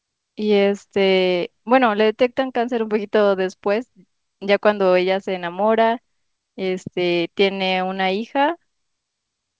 Y este, bueno, le detectan cáncer un poquito después, ya cuando ella se enamora, este, tiene una hija